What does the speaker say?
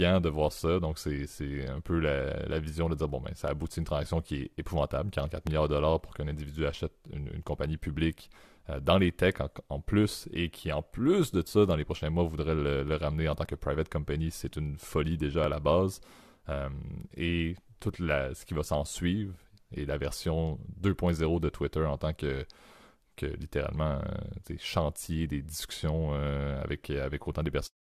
de voir ça. Donc, c'est un peu la, vision de dire bon, ben, ça aboutit à une transaction qui est épouvantable 44 milliards de dollars pour qu'un individu achète une compagnie publique. Euh, dans les techs en, plus et qui, en plus de ça, dans les prochains mois, voudrait le, ramener en tant que private company. C'est une folie déjà à la base. Euh, et tout ce qui va s'en suivre et la version 2.0 de Twitter en tant que, que littéralement des euh, chantiers, des discussions avec, avec autant de personnes